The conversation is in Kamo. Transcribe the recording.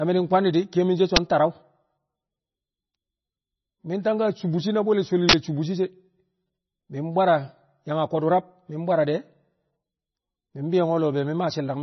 mi̱ di̱ kwandi̱ di̱ ke̱e̱mi̱n she̱ son tarau mi̱ tangka cubbu shi̱ na sholi cubbu shi̱ she̱ mi̱ bwara yang ko̱du̱ rab mi̱ bwara de̱ mi̱ bi̱yo̱ko̱ lo̱o̱ be mi̱ maa she̱l dagme